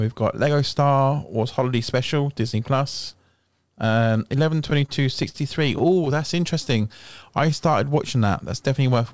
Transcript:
we've got Lego Star Wars Holiday Special, Disney Plus. Um, 11 22 63. Oh, that's interesting. I started watching that. That's definitely worth